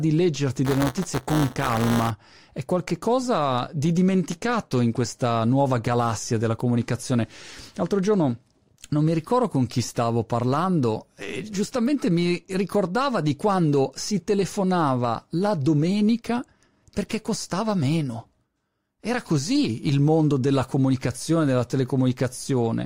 di leggerti delle notizie con calma è qualcosa di dimenticato in questa nuova galassia della comunicazione. L'altro giorno non mi ricordo con chi stavo parlando e giustamente mi ricordava di quando si telefonava la domenica perché costava meno. Era così il mondo della comunicazione, della telecomunicazione,